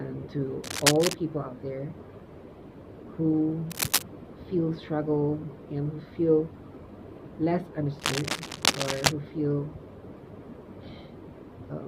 and to all the people out there who feel struggle and who feel less understood or who feel um,